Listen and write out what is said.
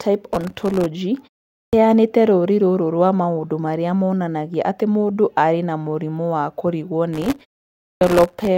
Ontology rĩheanĩte rũũri rũrũ rwa maũndũ marĩa monanagia atĩ mũndũ arĩ na mũrimũ wa kũrigwo nĩ